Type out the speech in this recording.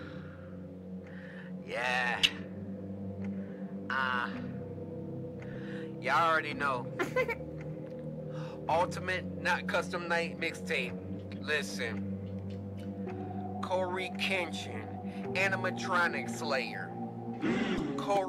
Yeah. Ah. Y'all already know. Ultimate Not Custom Night Mixtape. Listen. Cory Kenshin. Animatronic Slayer. Mm. Cory